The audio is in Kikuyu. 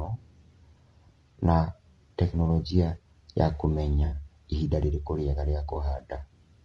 na tekinoronjĩ ya kũmenya nĩ ihinda rĩrĩku rĩega rĩa kũhanda,